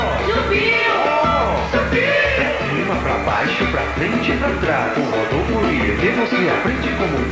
subir, ó, subir. Lima pra baixo, pra frente e pra trás. Com rodopolia, você aprende como